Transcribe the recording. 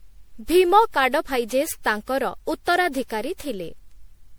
Bhima Kadphises ତାଙ୍କର ଉତ୍ତରାଧିକାରୀ ଥିଲେ ।